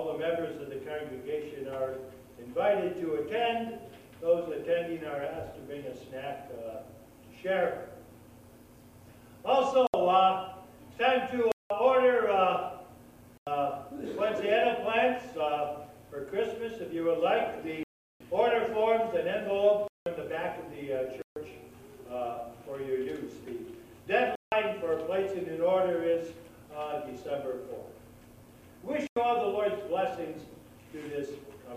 the members of the congregation are invited to attend. Those attending are asked to bring a snack uh, to share. Also, uh, it's time to uh, order uh, uh, poinsettia plants uh, for Christmas. If you would like, the order forms and envelopes in the back of the church for your use. The deadline for placing an order is December 4th. Wish you all the Lord's blessings through this